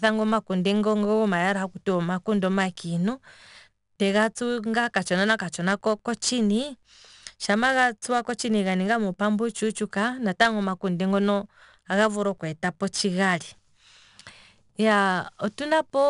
ngono gomayala akutiwa omakunde omakiintu, te gatsu ngaa katshona nakatshona kotshini, shampa ga tsuwa kotshini ganinga uupambu uutshutshuka natango omakunde ngono aga vulu okweetapo otshigali, otuna po